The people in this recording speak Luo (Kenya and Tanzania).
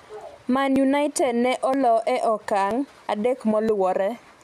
Man United ne olo e okang' adek moluwore